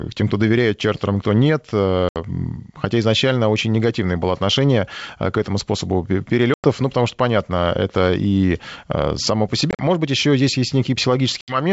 тем, кто доверяет чартерам, кто нет. Э, хотя изначально очень негативное было отношение к этому способу перелетов, ну, потому что, понятно, это и само по себе. Может быть, еще здесь есть некий психологический момент.